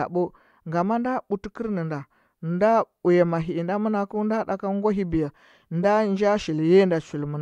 dlaɓɚu, ngama ɓutɚ kɚrnɚnda nda uya chul mahii nda mɚnakɚu, nda daka ngwahibiya, nda njo shili yiyanda chul